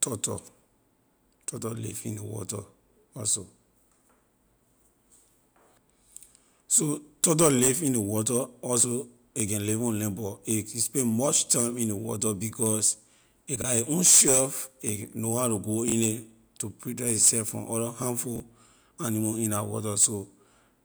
turtle, turtle living in ley water that's all. so turtle lving in ley water also a can live on land but a can spend much time in ley water because a got a own shell a know how to go in it to pretect a seh from other harmful animal in la water so